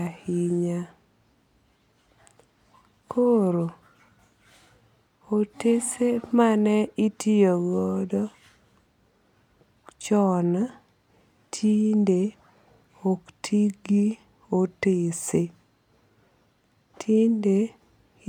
ahinya. Koro otese mane itiyo godo chon tinde ok ti gi otese. Tinde